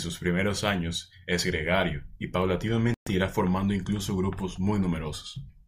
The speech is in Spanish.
sus primeros años es gregario, y paulatinamente irá formando incluso grupos muy numerosos.